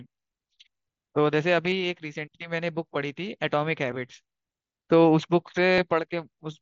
तो जैसे अभी एक रिसेंटली मैंने बुक पढ़ी थी एटॉमिक हैबिट्स तो उस बुक से पढ़ के उस